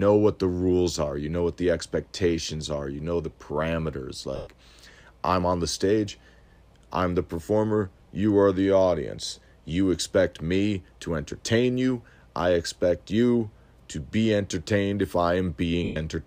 know what the rules are, you know what the expectations are, you know the parameters. Like, I'm on the stage, I'm the performer, you are the audience. You expect me to entertain you, I expect you to be entertained if I am being